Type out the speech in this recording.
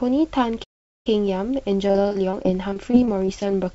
Tony Tan Keng Yam Angela Liong and Humphrey Morrison